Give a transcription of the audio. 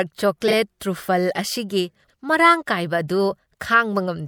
chocolate truffle ꯑꯁꯤꯒꯤ ꯃꯔꯥꯡ ꯀꯥꯏꯕ ꯑꯗꯨ ꯈꯥꯡꯕ ꯉꯝꯗꯦ